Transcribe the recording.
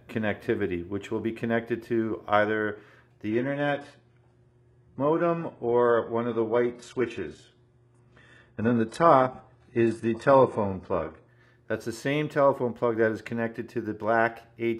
connectivity, which will be connected to either the internet modem or one of the white switches. And then the top is the telephone plug. That's the same telephone plug that is connected to the black